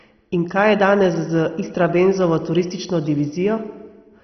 In kaj je danes z Istrabenzovo turistično divizijo?